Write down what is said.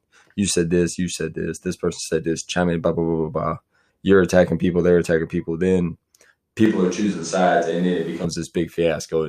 you said this, you said this, this person said this, chime in, blah, blah, blah, blah, blah. You're attacking people, they're attacking people. Then people are choosing sides, and then it becomes this big fiasco.